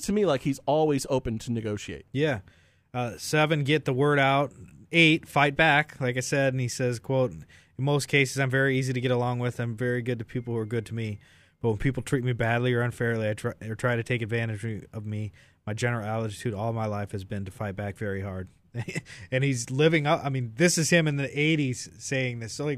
to me like he's always open to negotiate. Yeah. Uh, seven, get the word out eight, fight back, like I said, and he says, quote, in most cases, I'm very easy to get along with. I'm very good to people who are good to me. But when people treat me badly or unfairly I try, or try to take advantage of me, my general attitude all my life has been to fight back very hard. and he's living up. I mean, this is him in the 80s saying this. So, like,